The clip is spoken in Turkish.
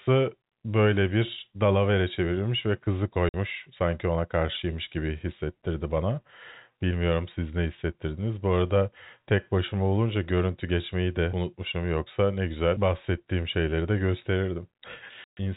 böyle bir dalavere çevirmiş ve kızı koymuş. Sanki ona karşıymış gibi hissettirdi bana. Bilmiyorum siz ne hissettirdiniz. Bu arada tek başıma olunca görüntü geçmeyi de unutmuşum yoksa ne güzel bahsettiğim şeyleri de gösterirdim.